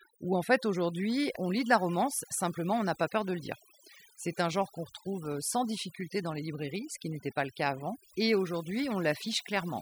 où en fait aujourd'hui on lit de la romance, simplement on n'a pas peur de le dire. C'est un genre qu'on retrouve euh, sans difficulté dans les librairies, ce qui n'était pas le cas avant. Et aujourd'hui, on l'affiche clairement